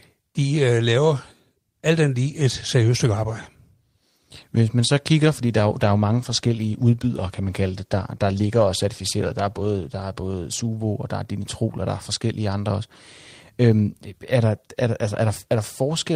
de øh, laver alt andet lige et seriøst stykke arbejde. Hvis man så kigger, fordi der er, jo, der er jo mange forskellige udbydere, kan man kalde det, der, der ligger og certificeret. Der er både, der er både Suvo, og der er Dinitrol, og der er forskellige andre også. Øhm, er, der, er, der, altså, er, der, er der forskel